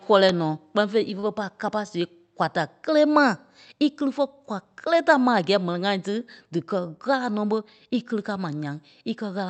kɔlɛi nɔ́. Kpɛ́ni fêi ífe pâi kâpa siɣêi kwaa da kélee ma, íkili fé kwaa kélee da ma a gɛ́ɛ m̀ɛni ŋai tí dí kɛ́, ɣâla nɔ́ ɓé íkili káa ma ǹyaŋ íkɛ ɣâla